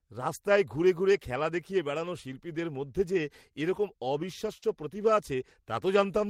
রাস্তায় ঘুরে ঘুরে খেলা দেখিয়ে বেড়ানো শিল্পীদের মধ্যে যে এরকম অবিশ্বাস্য প্রতিভা আছে তা তো জানতাম